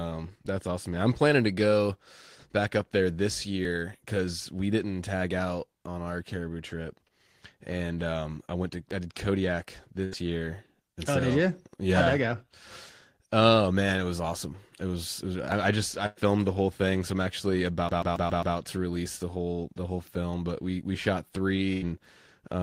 um, that's awesome, man. I'm planning to go back up there this year because we didn't tag out on our caribou trip, and um, I went to I did Kodiak this year and oh, so, did you? Yeah. How'd that go? Oh man, it was awesome. It was, it was I, I, just I filmed the whole thing, so I'm actually about to release the whole the whole film. But we we shot three, and